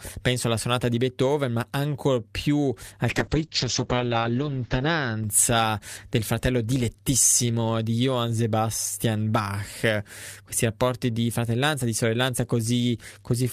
Penso alla sonata di Beethoven, ma ancor più al capriccio sopra la lontananza del fratello dilettissimo di Johann Sebastian Bach. Questi rapporti di fratellanza, di sorellanza così, così